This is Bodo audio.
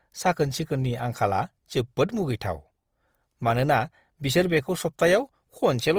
साखोन-सिखोननि आंखालआ जोबोद मुगैथाव, मानोना बिसोर बेखौ सप्तायाव खनसेल'